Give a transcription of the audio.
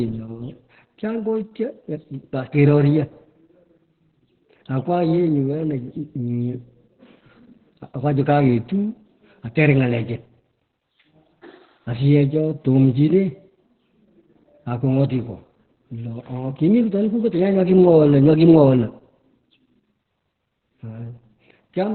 lo tyangoi tyo pat keroryo. Akwa yee nyu wena akwaa chi kayetu ater ngalechu. Asiyech oo, tomchine aa konyotikwo lo oo kimitoni kukatonyah, nyo kimwoghoi lo nyo